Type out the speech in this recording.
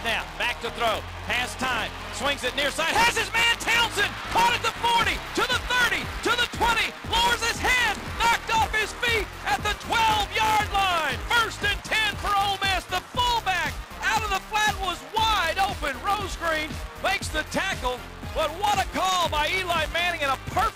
snap. Back to throw. Has time. Swings it near side. Has his man Townsend. Caught at the 40, to the 30, to the 20. Lowers his head. Knocked off his feet at the 12 yard line. First and 10 for Ole Miss. The fullback out of the flat was wide open. Rosegreen makes the tackle. But what a call by Eli Manning and a perfect